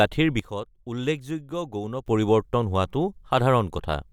গাঁঠিৰ বিষত উল্লেখযোগ্য গৌণ পৰিৱৰ্তন হোৱাটো সাধাৰণ কথা।